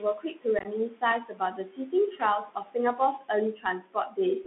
were quick to reminisce about the teething trials of Singapore's early transport days